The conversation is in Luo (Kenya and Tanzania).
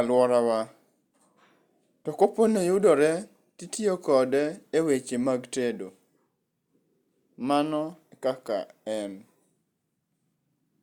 alworawa, to koponi oyudore titiyo kode e weche mag tedo. Mano ekaka en.